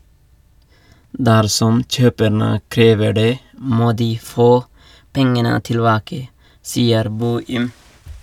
- Dersom kjøperne krever det, må de få pengene tilbake, sier Boym.